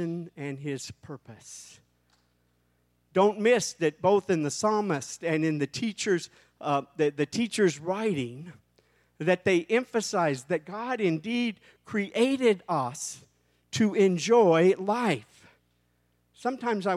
and His purpose. Don't miss that both in the psalmist and in the teacher's, uh, the, the teacher's writing, that they emphasize that God indeed created us to enjoy life. Sometimes I